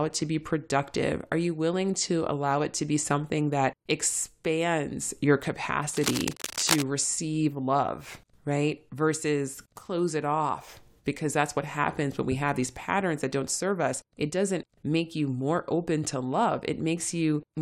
it to be productive? Are you willing to allow it to be something that expands your capacity to receive love, right? Versus close it off because that's what happens when we have these patterns that don't serve us. It doesn't make you more open to love, it makes you